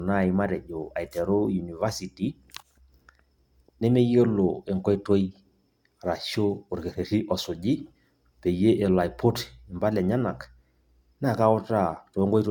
nai matejo aiteru unifasiti, nemeyiolo enkoitoi arashu orkerrerri osuji, peyie elo aiput impala enyanak, na kautaa tonkoitoii